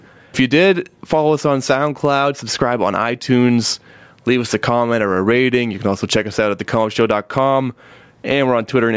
If you did, follow us on SoundCloud, subscribe on iTunes, leave us a comment or a rating. You can also check us out at thecomeupshow.com, and we're on Twitter and